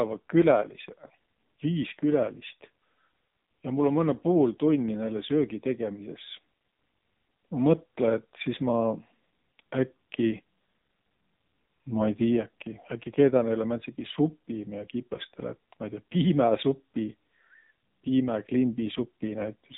küläliseq, viis külälist, ja mul um õnnõ puul tunni näile söögi tegemises. Ma mõtlõ, et sis ma äkki, ma ei tiiäki, äkki keedä näile määntsegi supi, miä kipõstõ lätt. Ma ei tiiäq, piimäsupi, piimäklimbisupi näütüses.